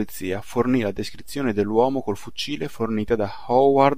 polizia fornì la descrizione dell'uomo col fucile fornita da Howard